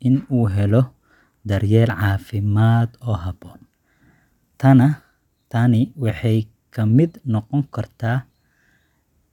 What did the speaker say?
in uu helo daryeel caafimaad oo habboon. Tani waxay ka mid noqon kartaa